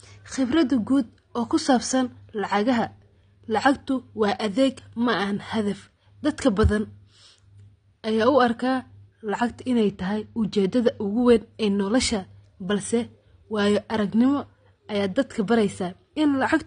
qebarda guud kusabsan lacagaha lacgato wa atheeg maahn hathaf, dadka bathan Aya u arkah lacag inaytahay mudada ugu weyn nolosha balse wayo aragnimo Aya dadaka bareysah ini lacagto